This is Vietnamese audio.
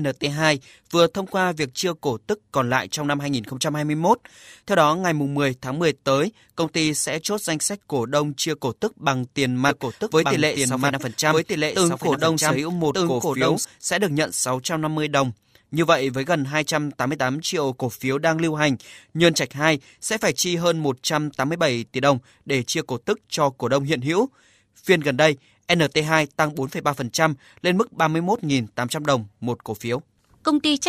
NT2 vừa thông qua việc chia cổ tức còn lại trong năm 2021. Theo đó, ngày 10 tháng 10 tới, công ty sẽ chốt danh sách cổ đông chia cổ tức bằng tiền mặt với tỷ lệ 6,5%, tương cổ đông sở hữu một cổ phiếu sẽ được nhận 650 đồng. Như vậy, với gần 288 triệu cổ phiếu đang lưu hành, Nhân Trạch 2 sẽ phải chi hơn 187 tỷ đồng để chia cổ tức cho cổ đông hiện hữu. Phiên gần đây, NT2 tăng 4,3% lên mức 31.800 đồng một cổ phiếu công ty trách